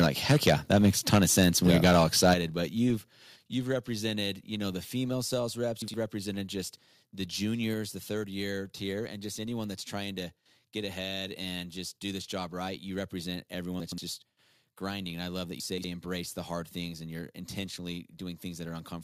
are like, heck yeah, that makes a ton of sense. And yeah. we got all excited. But you've you've represented, you know, the female sales reps. You've represented just the juniors, the third year tier, and just anyone that's trying to get ahead and just do this job right. You represent everyone that's just grinding. And I love that you say embrace the hard things and you're intentionally doing things that are